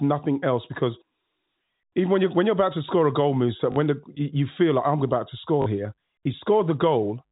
nothing else because even when you when you're about to score a goal, Moose, when the, you feel like I'm about to score here, he scored the goal,